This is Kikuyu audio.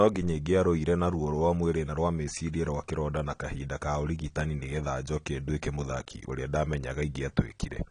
No nginya ingĩarũire na ruo rũa mwĩrĩ na rwa meciria rwa kĩronda na kahinda ka ũrigitani nĩgethe njoke nduĩke mũthaki ũrĩa ndamenyaga ingiatuĩkire.